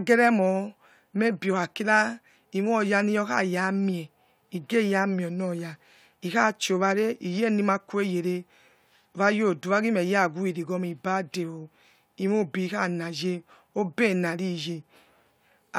ageremo mabre okhakira amoiyaniyakharamie igeramie onoya ikhachioware lyeningakue yrere wagode gimeyawe irighomel i badeo imobi khanaye, obenariye